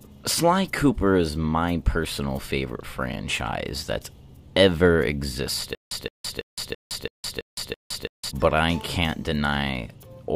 Sly Cooper is my personal favorite franchise that's ever existed. but I can't deny